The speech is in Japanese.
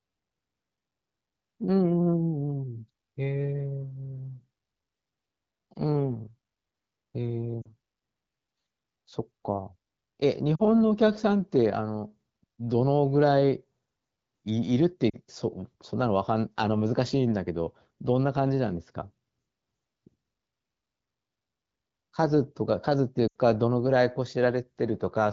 うんうんうんうん。えー、うん。えー、そっか。え、日本のお客さんって、あの、どのぐらいい、いるって、そ、そんなのわかん、あの、難しいんだけど、どんな感じなんですか数とか、数っていうか、どのぐらいこう知られてるとか、